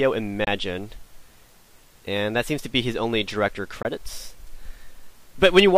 Imagine. And that seems to be his only director credits. But when you